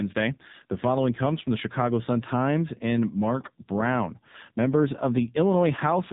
Wednesday. The following comes from the Chicago Sun Times and Mark Brown. Members of the Illinois House